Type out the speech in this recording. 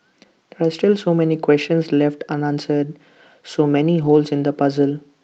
there are still so many questions left unanswered so many holes in the puzzle